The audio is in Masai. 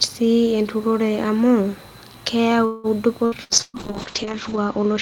sii enturore amu keyau dupoto sapuk tiatua olosho